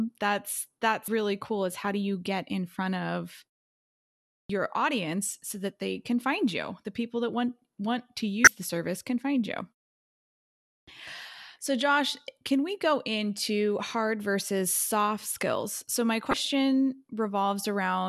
that's that's really cool. Is how do you get in front of your audience so that they can find you? The people that want want to use the service can find you. So, Josh, can we go into hard versus soft skills? So, my question revolves around